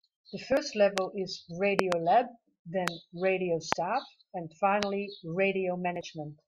The first level is radio lab, then radio staff, and finally radio management.